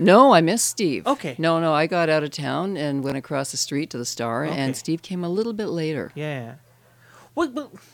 No, I missed Steve. Okay. No, no, I got out of town and went across the street to the Star, okay. and Steve came a little bit later. Yeah. Well,